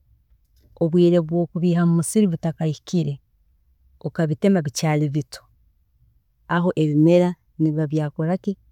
obwiire bwokubiiha mumusiri butakahikire, okabitema bikyaali bito, aho ebimera nibiba byakoraki,